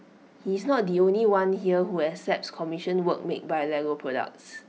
he is not the only one here who accepts commissioned work made by Lego products